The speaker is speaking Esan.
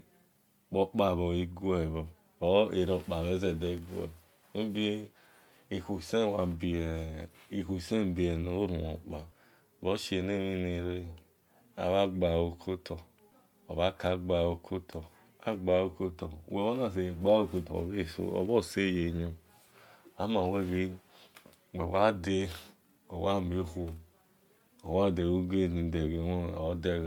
ukpokpa or ebhizewe-gue maybe ikhue isen wa bie no-ruonkpa bhosie eni mhin ni re, abha gbalo kotor, obha kagbale koto uwe bha na seye gbole koto bhe, eso oseye yon amawe ghe uwe wa de, uwe wa mie-okhuo owa degi ugedin, deghe ewin